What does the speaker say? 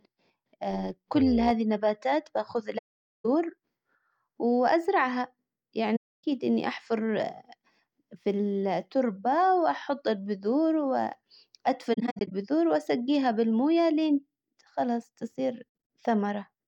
كل هذي النباتات باخذ بذور وازرعها يعني اكيد اني احفر في التربة واحط البذور وادفن هذي البذور واسقيها بالموية لين خلاص تصير ثمرة.